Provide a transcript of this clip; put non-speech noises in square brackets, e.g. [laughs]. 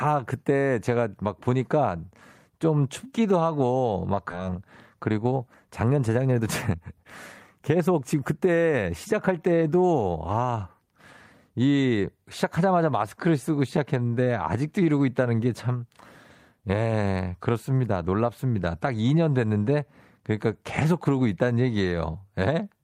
다 그때 제가 막 보니까 좀 춥기도 하고 막 항상. 그리고 작년, 재작년에도 [laughs] 계속 지금 그때 시작할 때에도 아, 이 시작하자마자 마스크를 쓰고 시작했는데 아직도 이러고 있다는 게 참, 예, 그렇습니다. 놀랍습니다. 딱 2년 됐는데 그러니까 계속 그러고 있다는 얘기예요. 예? [laughs]